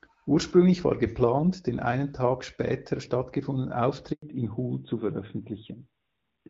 Ursprünglich war geplant, den einen Tag später stattgefundenen Auftritt in Hull zu veröffentlichen.